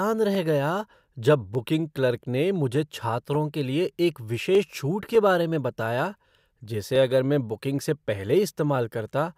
रह गया जब बुकिंग क्लर्क ने मुझे छात्रों के लिए एक विशेष छूट के बारे में बताया जिसे अगर मैं बुकिंग से पहले इस्तेमाल करता